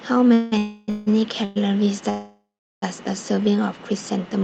How Many Calories Does A Serving of Chrysanthemum